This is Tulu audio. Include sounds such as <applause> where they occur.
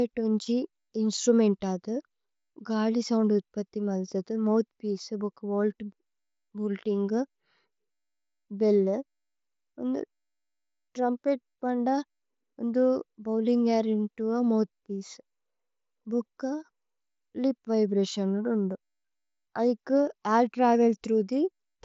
ഉന്ജി ഇന്സ്ത്രുമേന്ത് ആദു ഗാദി സോഉന്ദ്। ഉത്പഥി മല്ജേഥു മോഉഥ്പിഏചേ ബുക്ക വോല്ത്। ബുല്തിന്ഗ ബേല്ലു ഉന്നു ത്രുമ്പേത് പന്ദ ഉന്ദു। Blowing air into a mouthpiece ഭുക്ക ലിപ്। വിബ്രതിഓന് ഉന്ദു ഐകു ഐര് <noise> ത്രവേല്। ഥ്രോഉഘ് ഥേ